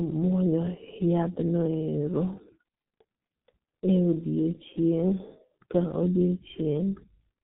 muonyo yadh no ero e odiochieng' ka odiochieng'